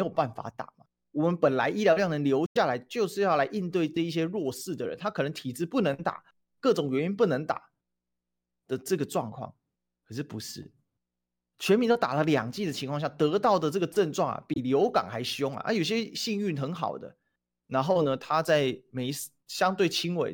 有办法打嘛。我们本来医疗量能留下来，就是要来应对这一些弱势的人，他可能体质不能打，各种原因不能打的这个状况。可是不是全民都打了两剂的情况下，得到的这个症状啊，比流感还凶啊！啊，有些幸运很好的，然后呢，他在没相对轻微